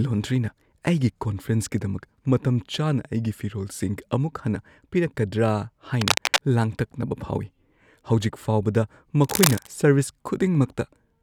ꯂꯣꯟꯗ꯭ꯔꯤꯅ ꯑꯩꯒꯤ ꯀꯣꯟꯐꯔꯦꯟꯁꯀꯤꯗꯃꯛ ꯃꯇꯝꯆꯥꯅ ꯑꯩꯒꯤ ꯐꯤꯔꯣꯜꯁꯤꯡ ꯑꯃꯨꯛ ꯍꯟꯅ ꯄꯤꯔꯛꯀꯗ꯭ꯔꯥ ꯍꯥꯏꯅ ꯂꯥꯡꯇꯛꯅꯕ ꯐꯥꯎꯏ꯫ ꯍꯧꯖꯤꯛ ꯐꯥꯎꯕꯗ ꯃꯈꯣꯏꯅ ꯁꯔꯚꯤꯁ ꯈꯨꯗꯤꯡꯃꯛꯇ